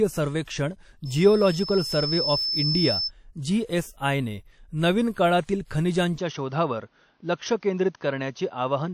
सर्वेक्षण geological survey of India GSI ने नवीन काळातील खनिजांच्या शोधावर लक्ष केंद्रित करण्याचे आवाहन